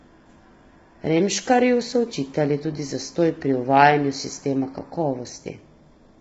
Remškarju so očitali tudi zastoj pri uvajanju sistema kakovosti.